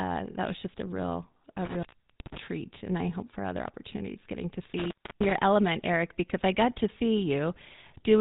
Uh, that was just a real a treat and I hope for other opportunities getting to see element, Eric, because I got to see you